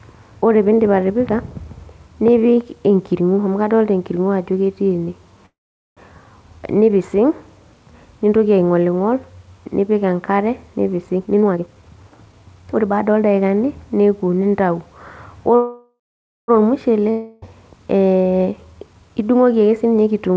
Ore pidip atipika, nipik enkiring'o. Amu kadolta enkiring'o ajo ketii ene. Nipising',nintoki aing'oling'ol, nipik enkare, nipising',ninuaki. Ore baada oldaikani niko nintau. Ore ormushele, idung'oki ake sinye